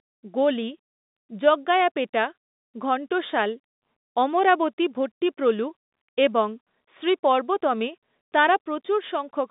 গোলি, জগ্গায়াপেটা, ঘণ্টসাল, অমরাবতী ভট্টিপ্রোলু এবং শ্রী পর্বতমে তাঁরা প্রচুর সংখ্যক